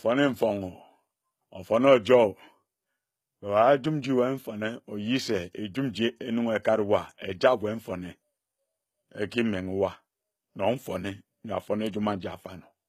ofone mfong oo ofone ojor oo kpe ba njum wae mfone oyise njum nji enonge ekari wa eja wae mfone ekimenge wa nor mfone nyor afone njuma aji afarnor